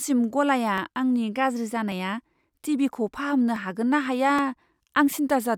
गलाया आंनि गाज्रि जानाय टि. भि. खौ फाहामनो हागोन ना हाया, आं सिन्था